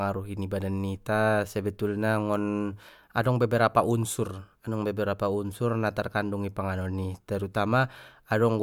mampangaruhi ni badan nita sebetulna ngon adong beberapa unsur adong beberapa unsur na tarkandung i panganon i terutama adong